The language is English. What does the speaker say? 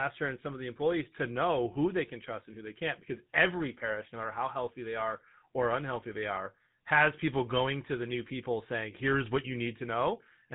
pastor and some of the employees to know who they can trust and who they can't, because every parish, no matter how healthy they are or unhealthy they are, has people going to the new people saying, here's what you need to know.